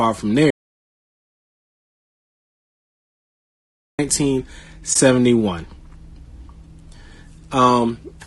from there. 1971. Um,